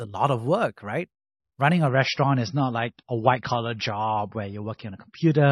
a lot of work, right? Running a restaurant is not like a white collar job where you're working on a computer